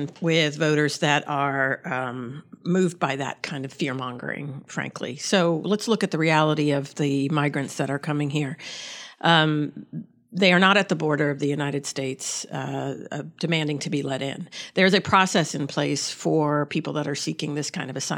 with voters that are um, moved by that kind of fear mongering, frankly. So let's look at the reality of the migrants that are coming here. Um, they are not at the border of the United States uh, uh, demanding to be let in. There's a process in place for people that are seeking this kind of